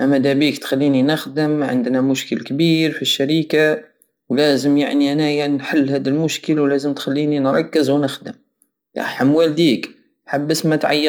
مدابيك تخليني نخدم عندنا مشكل كبير في الشريكا ولازم يعني انايا نحل هاد المشكل ولازم تخليني نركز ونخدم يحم والديك حبس ماتعيطلي